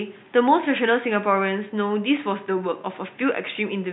the most rational Singaporeans know this was the work of a few extreme